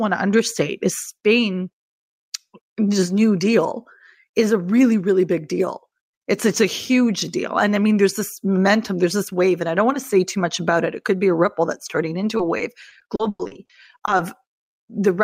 want to understate is spain this new deal is a really really big deal it's it's a huge deal. And I mean there's this momentum, there's this wave, and I don't want to say too much about it. It could be a ripple that's turning into a wave globally of the